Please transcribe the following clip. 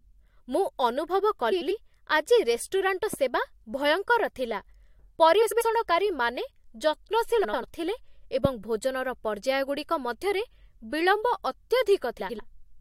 ମୁଁ ଅନୁଭବ କଲି ଆଜି ରେଷ୍ଟୁରାଣ୍ଟ ସେବା ଭୟଙ୍କର ଥିଲା। ପରିବେଷଣକାରୀମାନେ ଯତ୍ନଶୀଳ ନଥିଲେ ଏବଂ ଭୋଜନର ପର୍ଯ୍ୟାୟ ଗୁଡ଼ିକ ମଧ୍ୟରେ ବିଳମ୍ବ ଅତ୍ୟଧିକ ଥିଲା